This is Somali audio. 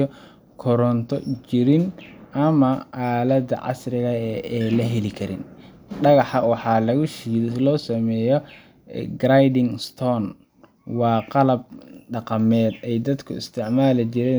aan koronto jirin ama aaladaha casriga ah la heli karin. Dhagaxa wax lagu shiido ee loo yaqaanno grinding stone waa qalab dhaqameed ay dadka ku isticmaali jireen